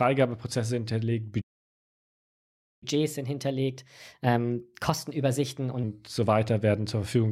Freigabeprozesse sind hinterlegt, Budgets sind hinterlegt, ähm, Kostenübersichten und so weiter werden zur Verfügung gestellt, sodass